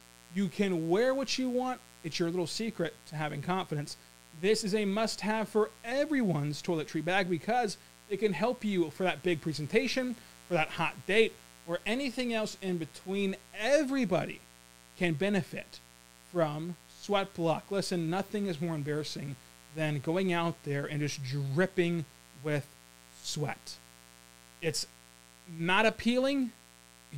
you can wear what you want. It's your little secret to having confidence. This is a must have for everyone's toiletry bag because it can help you for that big presentation, for that hot date, or anything else in between. Everybody can benefit from sweat block. Listen, nothing is more embarrassing than going out there and just dripping with sweat. It's not appealing.